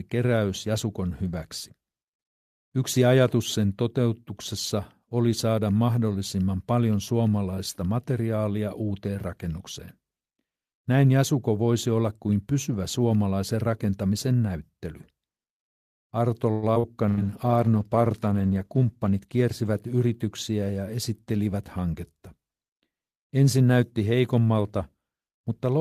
keräys Jasukon hyväksi. Yksi ajatus sen toteutuksessa oli saada mahdollisimman paljon suomalaista materiaalia uuteen rakennukseen. Näin Jasuko voisi olla kuin pysyvä suomalaisen rakentamisen näyttely. Arto Laukkanen, Arno Partanen ja kumppanit kiersivät yrityksiä ja esittelivät hanketta. Ensin näytti heikommalta, mutta